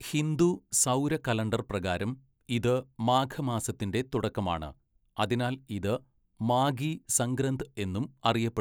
ഹിന്ദു സൗര കലണ്ടർ പ്രകാരം ഇത് മാഘ മാസത്തിന്റെ തുടക്കമാണ്, അതിനാൽ ഇത് 'മാഗി സംഗ്രന്ദ്' എന്നും അറിയപ്പെടുന്നു.